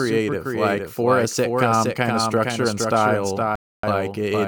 super creative. Like for a sitcom kind of structure and style, like it, it